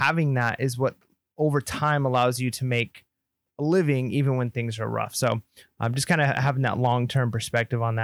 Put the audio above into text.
having that is what over time allows you to make a living even when things are rough. So I'm um, just kind of having that long term perspective on